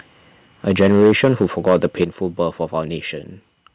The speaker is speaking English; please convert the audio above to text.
a generation who forgot the painful birth of our nation